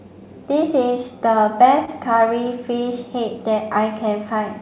this is the best curry fish head that I can find